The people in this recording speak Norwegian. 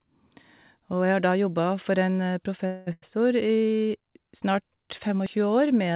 Og jeg har da jobba for en professor i snart fem og tjue år, med